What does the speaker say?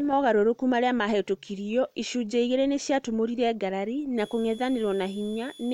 mogarũrũku marĩa mahĩtũkirio, icunjĩ igĩrĩ nĩciatumũrire ngarari na kung'ethanĩrwo na hinya ni